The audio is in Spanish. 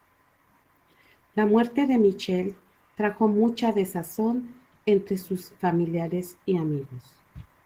La muerte de Michele trajo mucha desazón entre sus familiares y amigos.